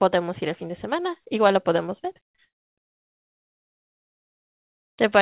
podemos ir el fin de semana. Igual lo podemos ver. ¿Te